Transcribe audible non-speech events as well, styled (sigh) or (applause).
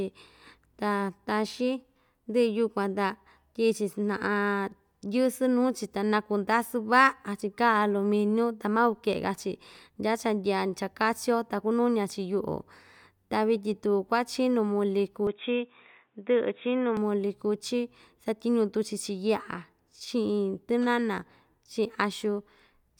ta taxin ndɨꞌɨ yukuan ta tyiꞌi‑chi (hesitation) yɨsɨ nuu‑chi ta nakundasɨ vaꞌa‑chi kaa aluminio ta maa kukeꞌeka‑chi ndya cha ndyaa cha kachio ta kunu‑ña‑chi yuꞌu ta vityin tuku kuaꞌa chinu muli kuchi ndɨꞌɨ chinu muli kuchi satyiñu tuchi chiꞌin yaꞌa chiꞌin tɨnana chiꞌin axu